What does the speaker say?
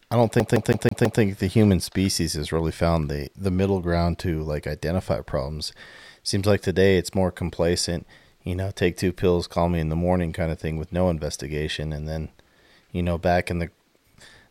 I don't think the human species has really found the, the middle ground to like identify problems. Seems like today it's more complacent, you know, take two pills, call me in the morning kind of thing with no investigation. And then, you know, back in the